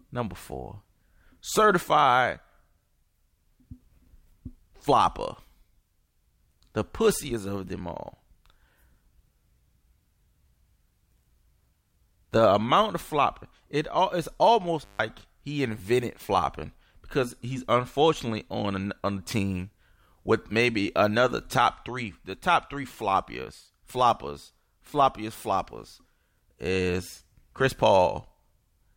Number four, certified flopper. The pussiest of them all. the amount of flopping, it all it's almost like he invented flopping because he's unfortunately on on a team with maybe another top three, the top three floppiest, floppers, floppiest floppers is Chris Paul,